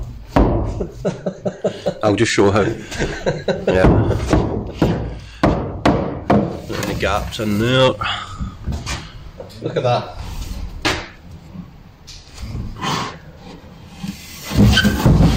I'll just show how. yeah. Any gaps in there. Look at that.